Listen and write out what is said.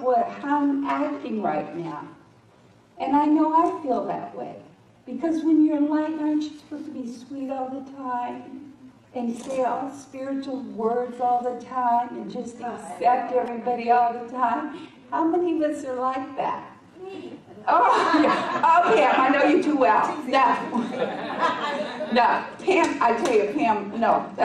what, how I'm acting right now. And I know I feel that way. Because when you're enlightened, aren't you supposed to be sweet all the time? And say all spiritual words all the time and just accept everybody all the time? How many of us are like that? Oh, yeah. Oh, Pam, I know you too well. No. No, Pam, I tell you, Pam, no,